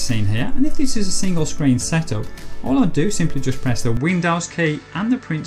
scene here, and if this is a single screen setup, all I do is simply just press the Windows key and the print